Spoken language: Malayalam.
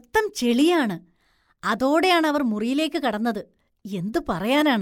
മൊത്തം ചെളിയാണ്, അതോടെയാണ് അവര്‍ മുറിയിലേക്ക് കടന്നത്, എന്തു പറയാനാണ്.